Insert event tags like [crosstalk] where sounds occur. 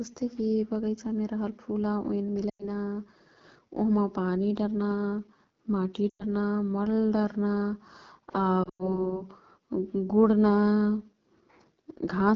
जस्तेकी बगैचामे रहल फुलाओईन् मिलैना। ओह्मा पानी डर्ना, माटी डर्ना, मल डर्ना आऊ [hesitation] गुड्ना घाँस